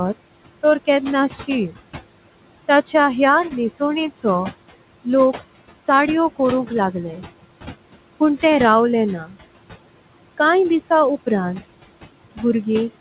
तॉर केदना शिव। ताचेया हे न्हेसोन्नेको लोक चडेंव कोरुंक। लागलें पण तें रावलं ना काय दिसा। उबरांत भुर्गीं